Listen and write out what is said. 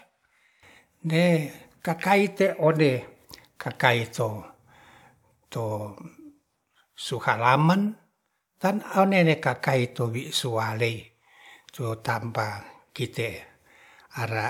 ne kakaite ode kakai to to suhalaman tan one ne kaka itu wisualei tu tampa kite ara